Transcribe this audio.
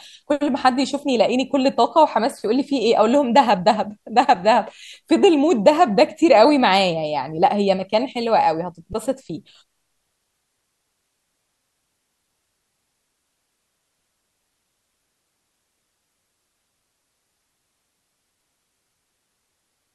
كل ما حد يشوفني يلاقيني كل طاقه وحماس يقول لي في ايه اقول لهم دهب دهب دهب دهب فضل مود دهب ده كتير قوي معايا يعني لا هي مكان حلو قوي هتتبسط فيه